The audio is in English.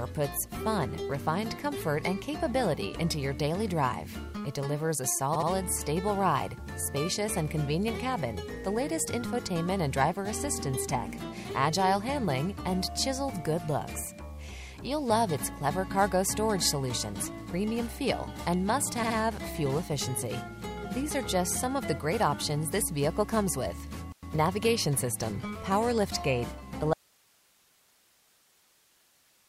puts fun, refined comfort, and capability into your daily drive. It delivers a solid, stable ride, spacious and convenient cabin, the latest infotainment and driver assistance tech, agile handling, and chiseled good looks. You'll love its clever cargo storage solutions, premium feel, and must-have fuel efficiency. These are just some of the great options this vehicle comes with. Navigation system, power lift gate,